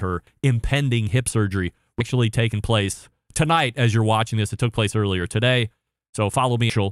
her impending hip surgery, which actually taken place tonight as you're watching this. It took place earlier today. So follow me social